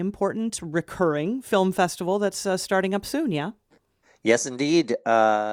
important recurring film festival that's uh, starting up soon, yeah? Yes, indeed. Uh,